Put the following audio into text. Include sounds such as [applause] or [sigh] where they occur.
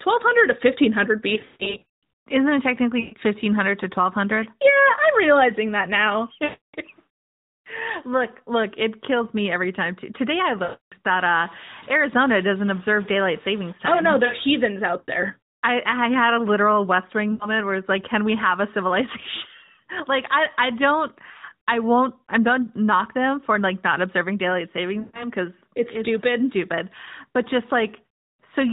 1200 to 1500 BCE. Isn't it technically 1500 to 1200? Yeah, I'm realizing that now. [laughs] look, look, it kills me every time. Too. Today I learned that uh, Arizona doesn't observe daylight savings time. Oh, no, they're heathens out there. I, I had a literal West Wing moment where it's like, can we have a civilization? [laughs] like, I, I don't, I won't. I'm don't knock them for like not observing daylight savings because it's, it's, stupid, stupid. But just like so, you